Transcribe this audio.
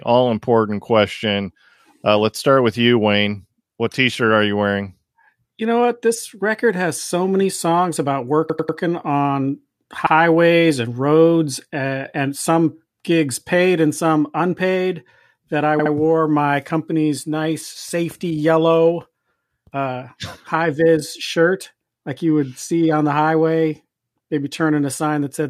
all important question. Uh, let's start with you, Wayne. What T-shirt are you wearing? You know what? This record has so many songs about working on highways and roads, uh, and some gigs paid and some unpaid. That I wore my company's nice safety yellow uh, high vis shirt like you would see on the highway, maybe turning a sign that said